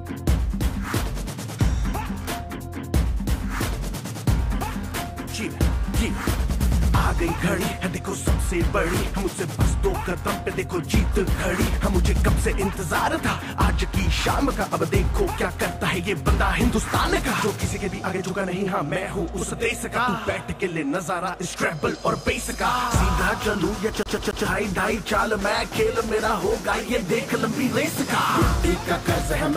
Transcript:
machine ये आ गई घड़ी है देखो सबसे बड़ी हम उसे बस दो कदम पे देखो जीत घड़ी हम हाँ, मुझे कब से इंतजार था आज की शाम का अब देखो क्या करता है ये बंदा हिंदुस्तान का जो किसी के भी आगे झुका नहीं हाँ मैं हूँ उस देश का बैठ के ले नजारा स्ट्रेबल और बेस का सीधा चलू या ढाई ढाई चाल मैं खेल मेरा होगा ये देख लंबी रेस का से है